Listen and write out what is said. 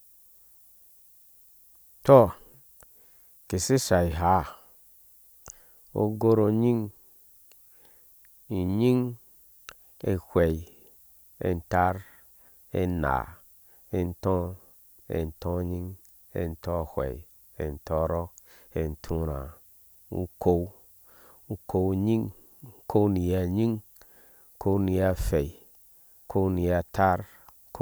Toh keshe shai ihaáoyor onyiy inyinŋ ehwɛi, entáár, enáá, entɔɔn, entɔɔyiŋ, entɔɔhwei, entɔɔk, entwraa, ukou, ukounyin, ukou-niyeyin, okuo-niyehwei, ukou-niyetáaar,